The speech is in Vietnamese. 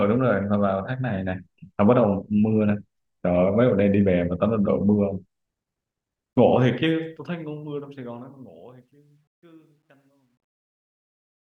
ở đúng rồi, là vào tháng này này. Là bắt đầu mưa nè. Trời ơi, mấy hôm nay đi về mà tắm lên đội mưa. Ngộ thiệt chứ, tôi thấy con mưa trong Sài Gòn nó ngộ thiệt chứ, cứ canh nó.